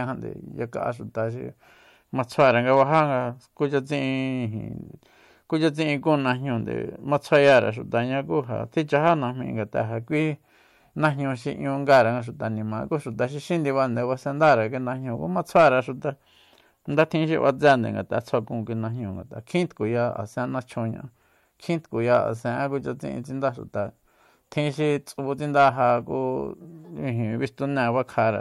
kjat'e yaka'a xuta xi ma tsjuare nga bajá nga kucha tsi'in ijin kucha tsi'inkunnajñúunde matsjuare xutaña ku tjichajá najmi ngat'a ja kui najñu xi 'ñu ngare nga xuta nima ku xuta xi xín ndibande basendare kui najñúu ku ma tsjuare xuta tjin xi b'atsende ngat'a tsjua kun kui najñúu ngat'a kjin tkuya asen nachjun ña'á kjin tkuya asen'e kucha tsi'in tsinda xuta tjin xi tsu tsinda ja ku bistunée bakjare